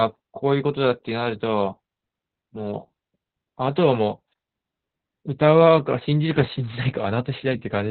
がこういうことだってなると、もう、あとはもう、歌うか信じるか信じないかはあなた次第って感じ